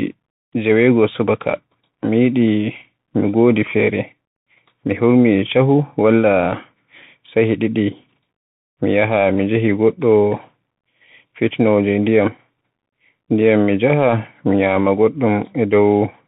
jewegoo ko subaka, mi yiɗi mi ngoodi feere. Mi hurmi caahu walla shayi ɗiɗi, mi yaha mi njahi do’o fitnooje ndiyam ndiyam. Mi njaha mi ñaama goɗɗum dow